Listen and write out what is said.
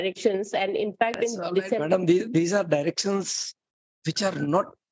directions, and in fact, in right, December, madam, these, these are directions which are not